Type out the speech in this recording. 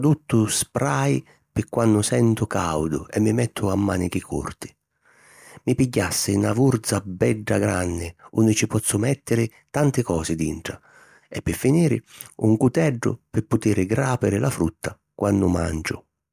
produttu sprai pi quannu sentu càudu e mi mettu a mànichi curti. Mi pigghiassi na vurza bedda granni unni ci pozzu mèttiri tanti cosi dintra e pi finiri un cuteddu pi putiri gràpiri la frutta quannu manciu.